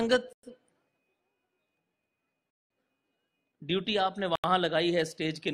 सत्संगत duty आपने वहां लगाई है स्टेज के